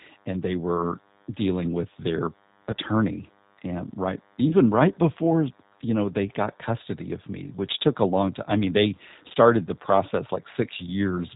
and they were dealing with their attorney and right even right before you know they got custody of me which took a long time i mean they started the process like six years